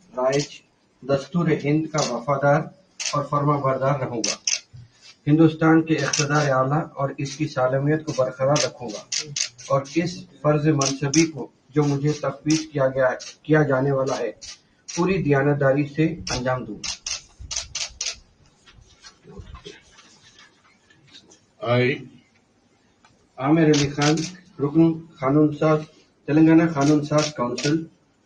rise दस्तूर हिंद का वफादार और फर्मा बरदार रहूँगा हिंदुस्तान के इकतदार आला और इसकी सालमियत को बरकरार रखूंगा और इस फर्ज मनसबी को जो मुझे तफवीज किया गया किया जाने वाला है पूरी दयानतदारी से अंजाम दूंगा आई आमिर अली खान रुकन कानून साज तेलंगाना कानून साज काउंसिल